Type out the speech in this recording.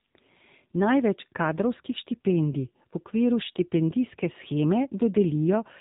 Največ kadrovskih štipendij v okviru štipendijske sheme dodelijo